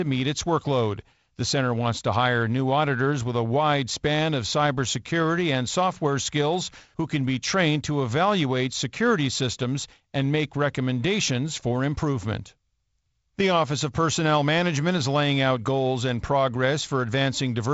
meet its workload. The center wants to hire new auditors with a wide span of cybersecurity and software skills who can be trained to evaluate security systems and make recommendations for improvement. The Office of Personnel Management is laying out goals and progress for advancing